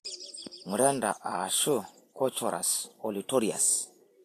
Mureenda aashua( Corchorus olitorius)